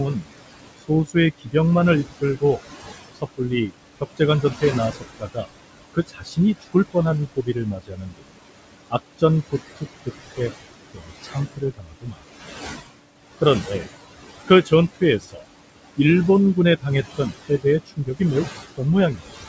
소수의 기병만을 이끌고 섣불리 벽제간 전투에 나섰다가 그 자신이 죽을 뻔한 고비를 맞이하는 등 악전 고투 끝에 결국 참패를 당하고 맙니다. 그런데 그 전투에서 일본군에 당했던 패배의 충격이 매우 컸던 모양입니다.